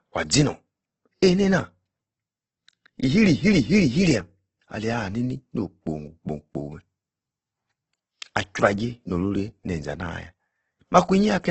wah-zi nuhn eineina, e-hiri-hiri-hiri-hiri e alia-ha ni-ni no-kpon-kpoh kpoh meh, ah-jruajeii noror neh-enza nah ah-yah makwuinyi